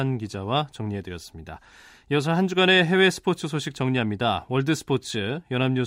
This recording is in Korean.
기자와 정리해드렸습니다. 이어서 한 주간의 해외 스포츠 소식 정리합니다. 월드 스포츠 연합뉴스